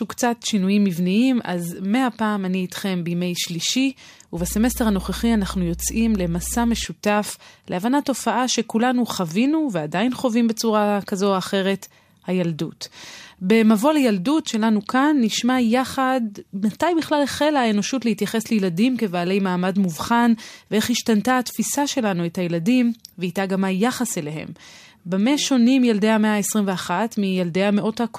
וקצת שינויים מבניים, אז מהפעם אני איתכם בימי שלישי, ובסמסטר הנוכחי אנחנו יוצאים למסע משותף להבנת תופעה שכולנו חווינו ועדיין חווים בצורה כזו או אחרת, הילדות. במבוא לילדות שלנו כאן נשמע יחד מתי בכלל החלה האנושות להתייחס לילדים כבעלי מעמד מובחן ואיך השתנתה התפיסה שלנו את הילדים ואיתה גם היחס אליהם. במה שונים ילדי המאה ה-21 מילדי המאות